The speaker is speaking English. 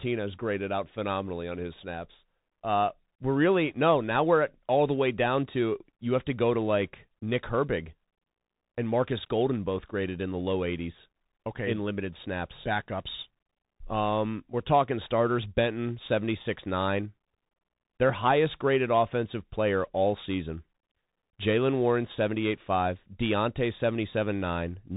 Martinez graded out phenomenally on his snaps. Uh, we're really no. Now we're all the way down to you have to go to like Nick Herbig and Marcus Golden both graded in the low 80s. Okay. In limited snaps. Backups. Um, we're talking starters Benton, 76 9. Their highest graded offensive player all season. Jaylen Warren, 78 5. Diontae, 77 9.